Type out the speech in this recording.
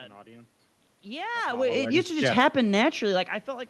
audience. Yeah. it used to just yeah. happen naturally. Like I felt like